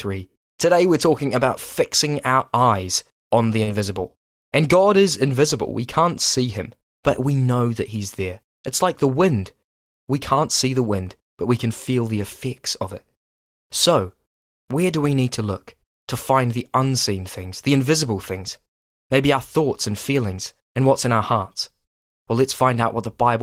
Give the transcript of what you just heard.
Today we're talking about fixing our eyes on the invisible. And God is invisible. We can't see him, but we know that he's there. It's like the wind. We can't see the wind, but we can feel the effects of it. So, where do we need to look to find the unseen things, the invisible things? Maybe our thoughts and feelings and what's in our hearts. Well, let's find out what the Bible